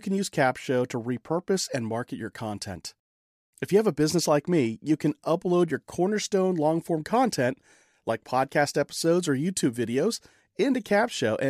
can use Capsho to repurpose and market your content. If you have a business like me, you can upload your cornerstone long form content, like podcast episodes or YouTube videos, into Capsho, and